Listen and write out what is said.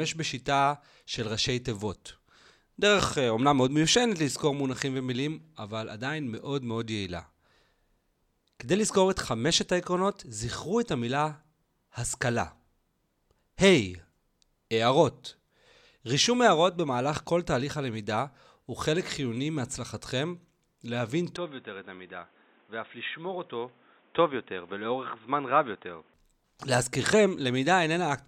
בשיטה של ראשי תיבות. דרך אה, אומנם מאוד מיושנת לזכור מונחים ומילים, אבל עדיין מאוד מאוד יעילה. כדי לזכור את חמשת העקרונות, זכרו את המילה השכלה. היי, hey, הערות. רישום הערות במהלך כל תהליך הלמידה הוא חלק חיוני מהצלחתכם להבין טוב יותר את המידע, ואף לשמור אותו טוב יותר ולאורך זמן רב יותר. להזכירכם, למידה איננה אקט